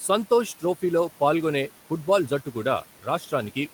సంతోష్ ట్రోఫీలో పాల్గొనే ఫుట్బాల్ జట్టు కూడా రాష్ట్రానికి